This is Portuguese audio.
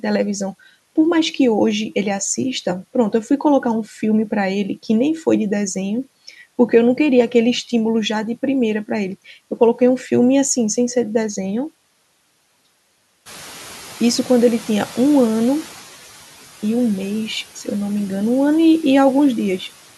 televisão. Por mais que hoje ele assista, pronto, eu fui colocar um filme para ele que nem foi de desenho, porque eu não queria aquele estímulo já de primeira para ele. Eu coloquei um filme assim, sem ser de desenho. Isso quando ele tinha um ano e um mês, se eu não me engano, um ano e, e alguns dias.